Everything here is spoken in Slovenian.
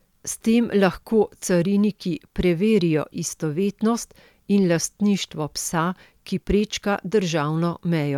S tem lahko cariniki preverijo istovetnost in lastništvo psa, ki prečka državno mejo.